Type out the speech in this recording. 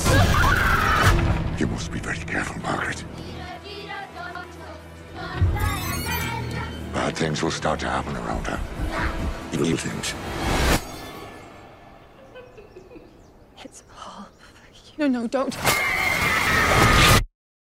You must be very careful, Margaret. Bad things will start to happen around her. Evil things. It's all No, no, don't.